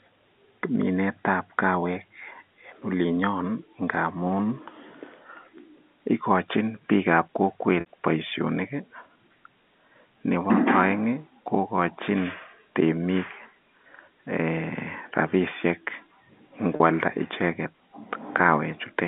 minetab kawek olinyo ngamun ikochin biikab kokwet boishonik, nebo oeng kokochin temik rabishek koalda icheket kawek chutet,